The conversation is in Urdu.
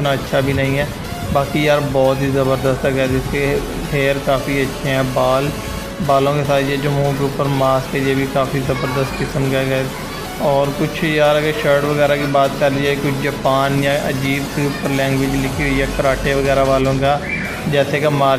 اتنا اچھا بھی نہیں ہے باقی یار بہت ہی زبردست ہے اس کے ہیئر کافی اچھے ہیں بال بالوں کے ساتھ یہ جو منہ کے اوپر ماسک کے یہ بھی کافی زبردست قسم کا گیس اور کچھ یار اگر شرٹ وغیرہ کی بات کر لیجیے کچھ جاپان یا عجیب سے اوپر لینگویج لکھی ہوئی ہے کراٹے وغیرہ والوں کا جیسے کہ